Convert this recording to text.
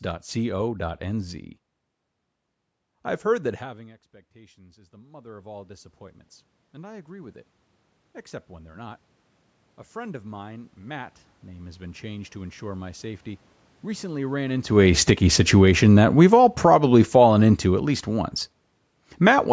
I've heard that having expectations is the mother of all disappointments, and I agree with it, except when they're not. A friend of mine, Matt, name has been changed to ensure my safety, recently ran into a sticky situation that we've all probably fallen into at least once. Matt